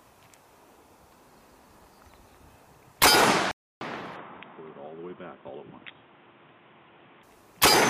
Pull it all the way back all at once.